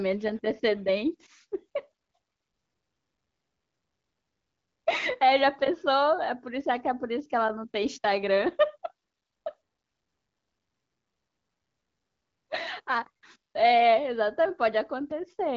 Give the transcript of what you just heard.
de antecedentes. É, já pensou? É por isso é que é por isso que ela não tem Instagram. Ah, é, exatamente, pode acontecer.